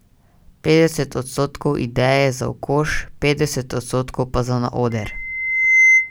Petdeset odstotkov idej je za v koš, petdeset odstotkov pa za na oder.